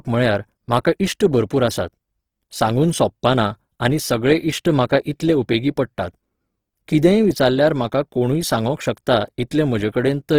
म्हळ्यार, म्हाका इश्ट भरपूर आसात. सांगून सोंपपाना, आनी सगळे इश्ट म्हाका इतले उपेगी पडटात. कितेंय विचारल्यार म्हाका कोणूय सांगोंक शकता इतले म्हजे कडेन